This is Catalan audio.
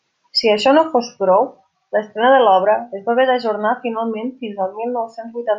Si això no fos prou, l'estrena de l'obra es va haver d'ajornar finalment fins al mil nou-cents